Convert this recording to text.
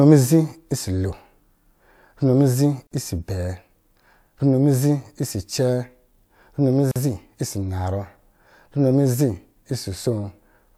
mizi ɔsɔ̄ lon, runo mizi ɔsɔ̄ abɛɛ, runo mizi ɔsɔ̄ acɛɛ, runo mizi ɔsɔ̄ anarɔ, runo mizi ɔsɔ̄ asoo,